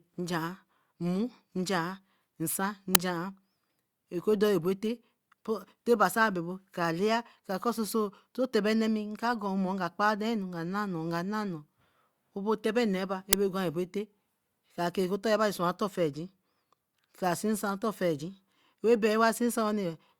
njian, mmu njian, nsan njian. Oku dorribetui, tai basa bebo kai laiya kor soso o tebe nemi nka gon omo kai denu nka nah, nka na noor bobo tebe neba bae gwan abote, ka kei otor jeba swan ofeigin weeh bie wa seen nsan ooni